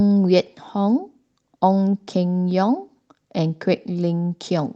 Wait Hong Ong Keng Yong and Quek Ling Kiong